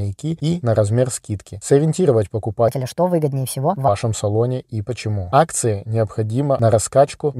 и на размер скидки. Сориентировать покупателя, что выгоднее всего в вашем салоне и почему. Акции необходимо на раскачку